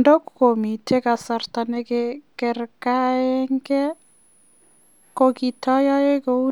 Ndogimiten gasarta na kegerengei gogitoyoe